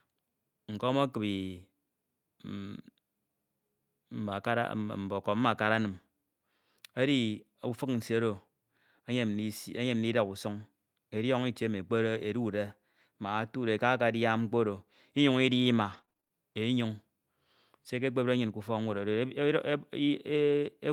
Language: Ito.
nkom ekibi m mm- ọkọk mbakara enim. ufik nsie oro enyem ndida e usuñ ediọño ifie emi mkpo oro odude mak ota do eka akadia mkpo oro, inyuñ idia ima, enyoñ. Se ekekpede nnyin k’ufọk ñwed edi oro ike.